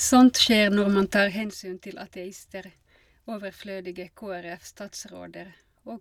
Sånt skjer når man tar hensyn til ateister, overflødige KrF-statsråder